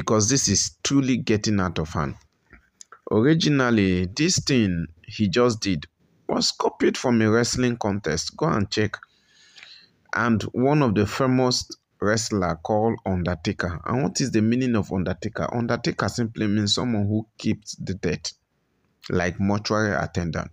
because this is truly getting out of hand. Originally, this thing he just did was copied from a wrestling contest. Go and check. And one of the famous wrestler called Undertaker. And what is the meaning of Undertaker? Undertaker simply means someone who keeps the dead, like mortuary attendant.